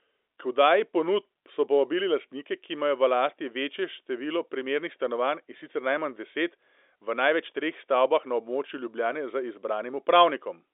K oddaji ponudb so povabili lastnike, ki imajo v lasti večje število primernih stanovanj, in sicer najmanj deset, v največ treh stavbah na območju Ljubljane z izbranim upravnikom.